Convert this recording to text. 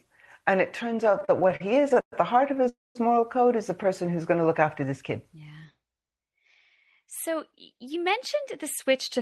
And it turns out that what he is at the heart of his moral code is the person who's going to look after this kid. Yeah. So you mentioned the switch to